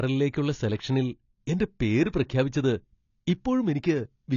പി.ആർ.എല്ലിലേക്കുള്ള സെലക്ഷനിൽ എന്റെ പേര് പ്രഖ്യാപിച്ചത് ഇപ്പോഴും എനിക്ക്